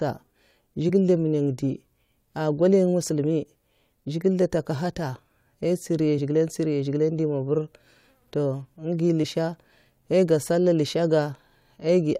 sata zhègilè ndè nwunan dèi èhn agwalinga musulmi zhigilè dè ntèkèhiyatè èhn ntiri zhigilè èhn ndi mvar toh èngi nlèsha'a aiga salah nlèsha ga èhgi